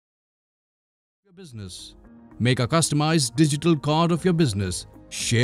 overall efficiency of your business. Make a customized digital card of your business, share